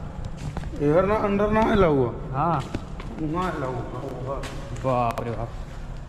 हाँ। इधर ना अंदर ना हिला हुआ हाँ बाप रे बाप